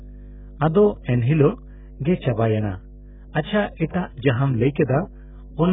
᱾ ᱟᱫᱚ ᱮᱱᱦᱤᱞᱳᱜ ᱜᱮ ᱪᱟᱵᱟᱭᱮᱱᱟ ᱾ ᱟᱪᱪᱷᱟ ᱮᱴᱟᱜ ᱡᱟᱦᱟᱸᱢ ᱞᱟᱹᱭ ᱠᱮᱫᱟ ᱚᱱᱟ